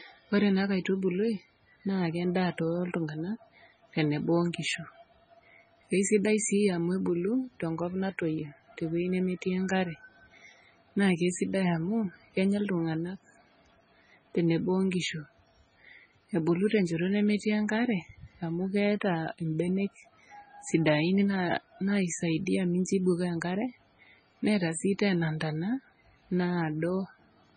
Ore ena kaitubului naa, naa endaa toltung'ana, tenebo o nkishu, aisidai sii amu ebulu tenkop natoiyo te wueji nemetii enkare, naake sidai amu kenya iltung'ana, tenebo o nkishu, ebulu tenchoto nemetii enkare amu eata imbenek sidain naisaidia mincho eibukoo enkare, neeta sii tena intana naado